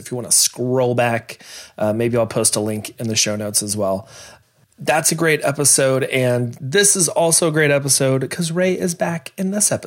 if you want to scroll back, uh, maybe I'll post a link in the show notes as well. That's a great episode. And this is also a great episode because Rhea is back in this